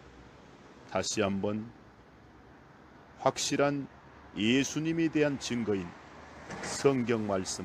다시 한번 확실한 예수님에 대한 증거인 성경 말씀을